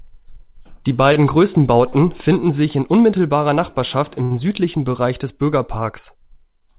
Die beiden größten Bauten finden sich in unmittelbarer Nachbarschaft im südlichen Bereich des Bürgerparks.